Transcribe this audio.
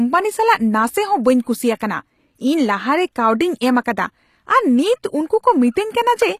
Company ᱥᱟᱞᱟᱜ ᱱᱟᱥᱮ ᱦᱚᱸ ᱵᱟᱹᱧ ᱠᱩᱥᱤ ᱟᱠᱟᱱᱟ ᱾ ᱤᱧ ᱞᱟᱦᱟ ᱨᱮ ᱠᱟᱹᱣᱰᱤᱧ ᱮᱢ ᱟᱠᱟᱫᱟ, ᱟᱨ ᱱᱤᱛ ᱩᱱᱠᱩ ᱠᱚ ᱢᱤᱛᱟᱹᱧ ᱠᱟᱱᱟ ᱡᱮ